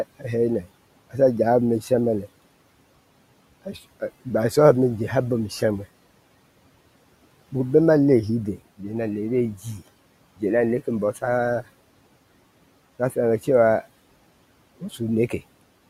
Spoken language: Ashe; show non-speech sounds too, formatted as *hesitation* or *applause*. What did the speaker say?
hene asha jame shem hane *hesitation* ba shoho me jehe abom ishem ba buku bɛma lehoode jea na nere ji jea na neke bɔɔ sha fhweŋ cewa shu neke